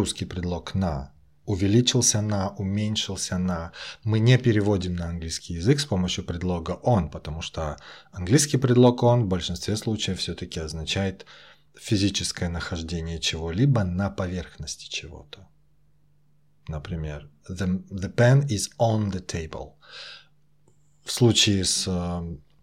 русский предлог на, увеличился на, уменьшился на. Мы не переводим на английский язык с помощью предлога он, потому что английский предлог он в большинстве случаев все-таки означает физическое нахождение чего-либо на поверхности чего-то. Например, the, the pen is on the table. В случае с э,